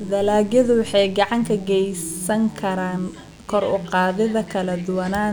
Dalagyadu waxay gacan ka geysan karaan kor u qaadida kala duwanaanta